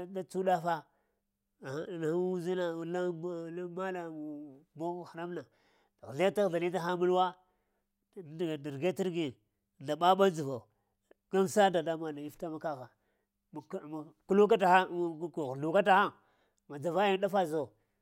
da tsu ɗafa ghzleta ghzlanita haŋ mulwa rəge ta rəgyiŋ nda ɓaɓa ay dzəvo gamsa dadambuwaɗ if tamakagha ma-ma-m-ma kduka təhaŋ ma ghzluka təhəŋ ma dzavayin ɗafa zoo